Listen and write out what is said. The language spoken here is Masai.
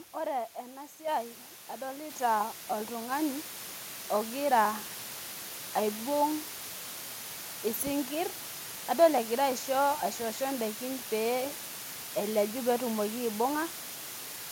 ore ena siai adolita oltungani ogira aibung' isinkir. adolta egira aishosho daikin pee eleju pee etumoki aibung'a